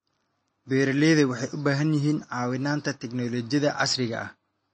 Beeralayda waxay u baahan yihiin caawinta tignoolajiyada casriga ah.